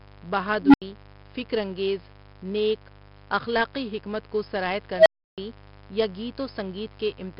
بہادری، فکر انگیز، نیک، اخلاقی حکمت کو سرایت کرنے والی یا گیت و سنگیت کے